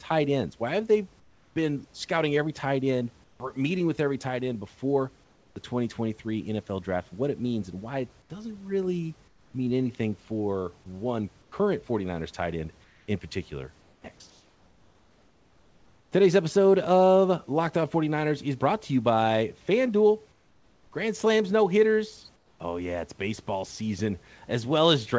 tight ends? Why have they been scouting every tight end, meeting with every tight end before the 2023 NFL draft, what it means and why it doesn't really mean anything for one current 49ers tight end in particular? Next. Today's episode of Locked On 49ers is brought to you by FanDuel. Grand Slams, no hitters Oh, yeah, it's baseball season as well as